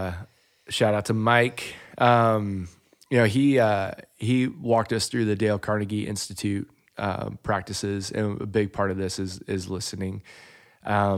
shout out to Mike. Um, you know, he uh, he walked us through the Dale Carnegie Institute uh, practices, and a big part of this is is listening. Um,